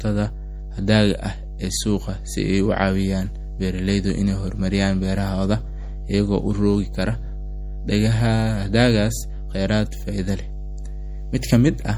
cuntadha hadaga ah ee suqa si ee u cawiyan bera leydu in ee hormariyan berahoga iyago urogi karo hadagas aad faidha leh, waxaa kamiid ah